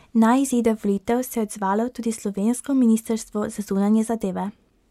Na izide volitev se je odzvalo tudi slovensko ministrstvo za zunanje zadeve.